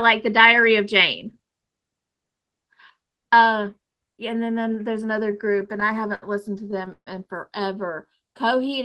like the diary of jane Uh, yeah, and then, then there's another group, and I haven't listened to them in forever. Coheed